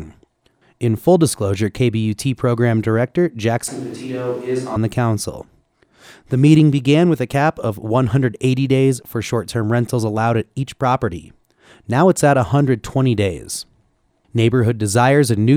In full disclosure, KBUT Program Director Jackson Petito is on the council. The meeting began with a cap of 180 days for short term rentals allowed at each property. Now it's at 120 days. Neighborhood desires and